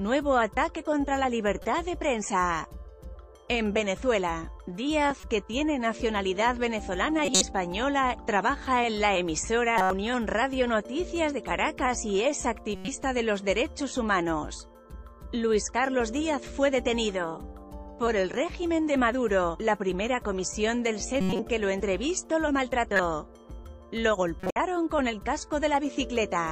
«nuevo ataque contra la libertad de prensa». En Venezuela, Díaz, que tiene nacionalidad venezolana y española, trabaja en la emisora Unión Radio Noticias de Caracas y es activista de los derechos humanos. Luis Carlos Díaz fue detenido por el régimen de Maduro, la primera comisión del SEBIN que lo entrevistó lo maltrató. Lo golpearon con el casco de la bicicleta.